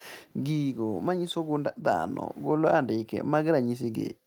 Gigo manyiso gund dhano golo andike mag ranyisi gi